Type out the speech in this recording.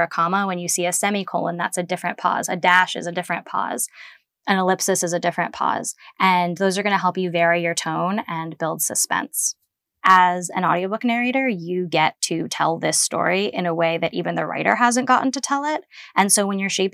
a comma. When you see a semicolon, that's a different pause. A dash is a different pause. An ellipsis is a different pause. And those are going to help you vary your tone and build suspense as an audiobook narrator, you get to tell this story in a way that even the writer hasn't gotten to tell it. And so when you're shaping